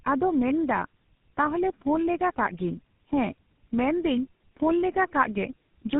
ᱟᱫᱚ ᱢᱮᱱ ᱫᱟ ᱛᱟᱞᱦᱮ ᱯᱷᱳᱱ ᱞᱮᱜᱟ ᱠᱟᱜ ᱜᱤᱧ᱾ ᱦᱮᱸ, ᱢᱮᱱ ᱫᱟᱹᱧ ᱯᱷᱳᱱ ᱞᱮᱜᱟ ᱠᱟᱜ ᱜᱮ